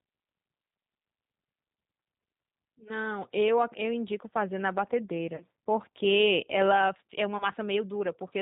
Não, eu, ac- eu indico fazer na batedeira, porque ela f- é uma massa meio dura, porque